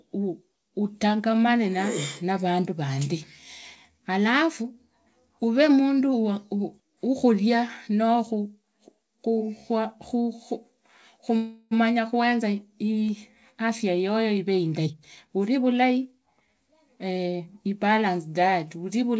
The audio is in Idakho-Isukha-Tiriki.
khuutangamane na vandu vandi, alafu avee mundu wakhulia anoo mundu wakhuenza mbiri awogwo gavee mulai, uvii vulai ibalance diet uvii